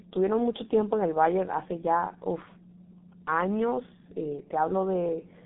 tuvieron mucho tiempo en el Bayern, hace ya uf, años, eh, te hablo de